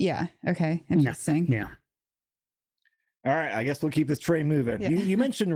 yeah, okay, interesting. No, yeah. All right, I guess we'll keep this train moving. Yeah. You, you mentioned